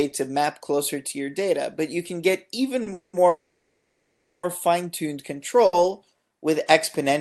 to map closer to your data, but you can get even more fine-tuned control with exponential